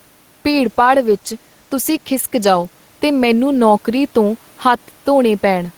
ਭੀੜ-ਭਾੜ ਵਿਚ ਤੁਸੀਂ ਖਿਸਕ ਜਾਓ, ਤੇ ਮੈਨੂੰ ਨੌਕਰੀ ਤੋਂ ਹੱਥ ਧੋਣੇ ਪੇਣ.